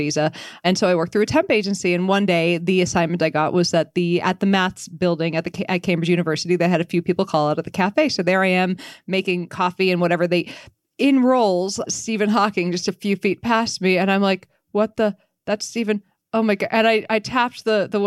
visa and so i worked through a temp agency and one day the assignment i got was that the at the maths building at the at Cambridge University. They had a few people call out at the cafe, so there I am making coffee and whatever. They enrolls Stephen Hawking just a few feet past me, and I'm like, "What the? That's Stephen." Oh my god! And I, I tapped the the